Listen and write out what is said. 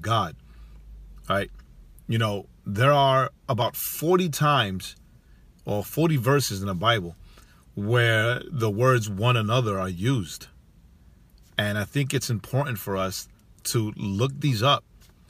God, right? You know, there are about 40 times or 40 verses in the Bible where the words one another are used. And I think it's important for us to look these up